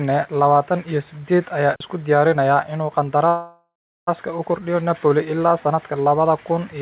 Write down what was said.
labatan iyo sideed ayaa isku diyaarinaya inuu qandaraaska u kordhiyo Napoli ilaa sanadka labada kun